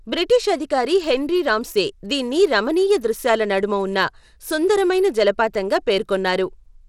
British అధికారి Henry Ramsay దీన్ని రమణీయ దృశ్యాల నడుమ ఉన్న సుందరమైన జలపాతంగా పేర్కొన్నారు.